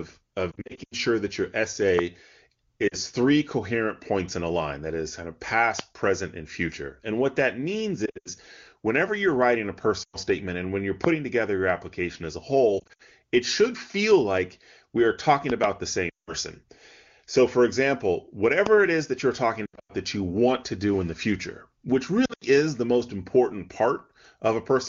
of of making sure that your essay is three coherent points in a line that is kind of past, present, and future. And what that means is whenever you're writing a personal statement and when you're putting together your application as a whole, it should feel like we are talking about the same person. So, for example, whatever it is that you're talking about that you want to do in the future, which really is the most important part of a personal